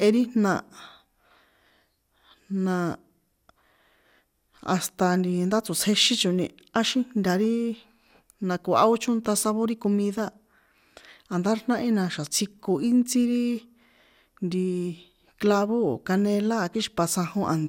ri jna a, na hasta nti ndá tsotsjexín choni á xíjnta ri, nako á chónṭa sabor ri comida a̱ndá ri náhi na na̱xa tsjiko íntsí ri nti klavo o̱ canela kixin para tsjanjon a̱ntsí